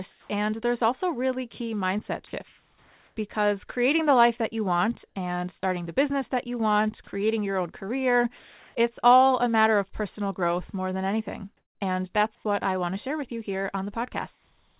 and there's also really key mindset shifts because creating the life that you want and starting the business that you want, creating your own career, it's all a matter of personal growth more than anything. And that's what I want to share with you here on the podcast.